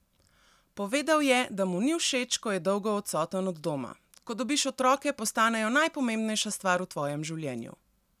Povedal je, da mu ni všeč, ko je dolgo odsoten od doma: 'Ko dobiš otroke, postanejo najpomembnejša stvar v tvojem življenju.